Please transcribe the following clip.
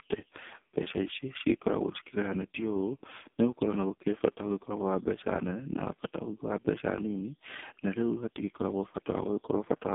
mbeca ici cigĩkoragwo cikĩgayanĩtwo ũũ nĩgũgĩkorwo nĩ gũkĩrĩ bata ũgĩkoragwo wa mbeca nene na bata ũngĩ wa mbeca nini na rĩu hatigĩkoragwo bata wagũgĩkorwo bata wa